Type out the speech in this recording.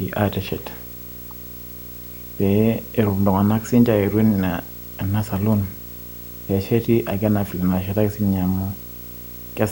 aateshet. pee etum sii ninche iltunganak aayetu ena saluun amu